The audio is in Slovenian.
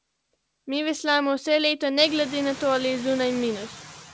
Mi veslamo vse leto, ne glede na to, ali je zunaj minus.